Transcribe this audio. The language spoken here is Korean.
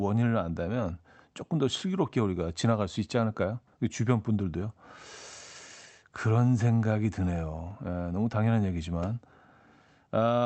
원인을 안다면 조금 더 슬기롭게 우리가 지나갈 수 있지 않을까요? 그 주변 분들도요. 그런 생각이 드네요. 예, 너무 당연한 얘기지만. 아,